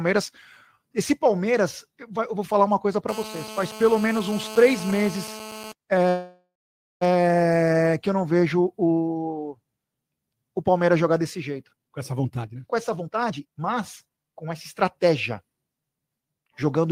Palmeiras. Esse Palmeiras, eu vou falar uma coisa para vocês, faz pelo menos uns três meses é, que eu não vejo o, o Palmeiras jogar desse jeito. Com essa vontade, né? Com essa vontade, mas com essa estratégia jogando